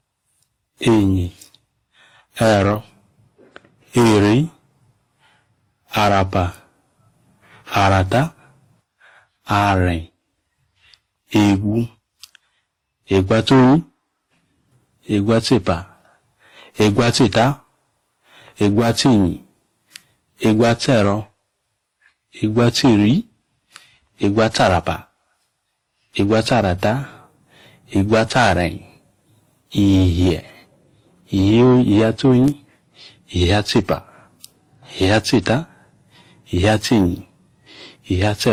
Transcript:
enyi e̱ro̱ eri arrapa arrata, arren, egu, eguatsonyi eguatsepa, eguatseta eguatsenyi eguatsero̱ eguatseri eguatsarapa, eguatsorata eguatsaren, ishie̱, ishie atsonyi ishieatsepa ishieatseta, ishieatsenyi ishieatsero̱